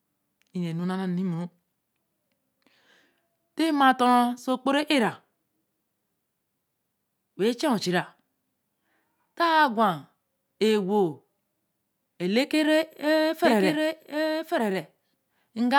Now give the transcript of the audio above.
è ne nu na na limoru ti ma tor ra oso kpo ro éra wen cha o chira, ta gwae-wo elekere, re feare re, nga